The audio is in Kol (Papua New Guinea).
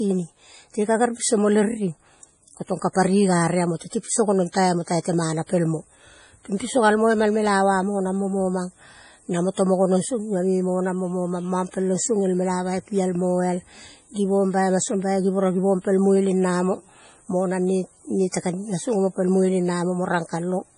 te ka gere piso mo le riring. Kotong ka pari igare amo. Teti piso gonong taimo, taite mana pelmo, ping piso galmo ma el mela va monang mo momang namo tomo gonong song ima me monang mo momang. Mampelung song el mela bai pial moial. Givong baima song bai givora givong pel mueleng namo. Monang ne nete kaniga song omo pel mueleng namo. Mo rang kalong